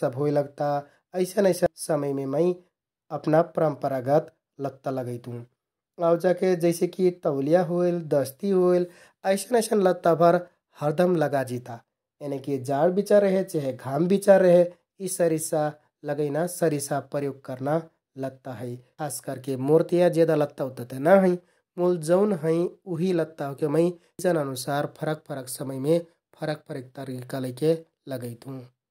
होइ लगता अइसन अइसन समयमे मै अपना परम्परागत लत्ता लगैतुँ आउ जाके जइसेकि तौलिया होइल, दस्ति होइल अइसन अइसन लत्ताभर हरदम लगाजिता । एनिकि जाड बिचा रेहे चेहे घाम बिचा रेहे यि सरि साह लगैना, सरि साह प्रयोग करना लत्ता है । खास करके मोर तिया जेदा लत्ता उत्ता ते ना हैं मुल जौन है उहि लत्ता ओहके मै सिजन अनुसार फरक फरक समयमे फरक फरक तरिका लैके लगैतुँ ।